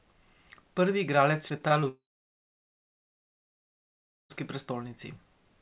Prvi igralec sveta katalonski prestolnici.